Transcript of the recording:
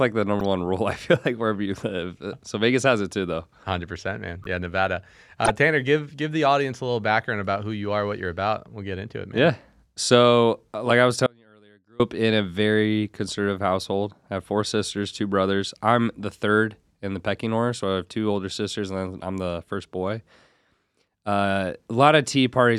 like the number one rule. I feel like wherever you live. So Vegas has it too, though. Hundred percent, man. Yeah, Nevada. Uh, Tanner, give give the audience a little background about who you are, what you're about. We'll get into it, man. Yeah. So, uh, like I was telling up in a very conservative household. I have four sisters, two brothers. I'm the third in the pecking order, so I have two older sisters, and I'm the first boy. Uh, a lot of tea parties